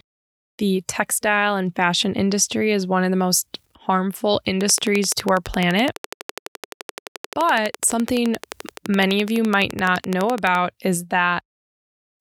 the textile and fashion industry is one of the most harmful industries to our planet. But something many of you might not know about is that